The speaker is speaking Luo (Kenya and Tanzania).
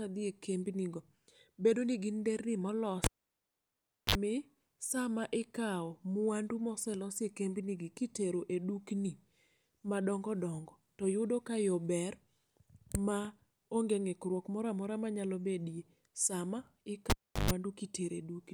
kadhie ekembnigo bedo nigi nderni molosi mii sama ikawo mwandu moselosi ekembnigi kitero edukni madongo dongo toyudo ka yoo ber ma onge ng'ikruok moro amora manyalo bedie sama ikawo mwandu kitero edukni.